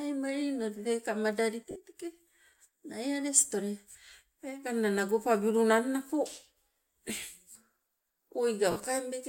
naimalili noli teika madali tei teke naiales tole. Peekanna nagopabilunang napo oiga wakai meeke